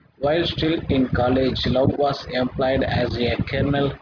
While still in college, Love was employed as a kernel